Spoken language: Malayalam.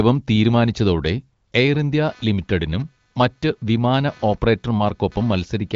തീരുമാനിച്ചതോടെ എയർ ഇന്ത്യ ലിമിറ്റഡിനും മറ്റ് വിമാന ഓപ്പറേറ്റർമാർക്കൊപ്പം മത്സരിക്കാനുള്ള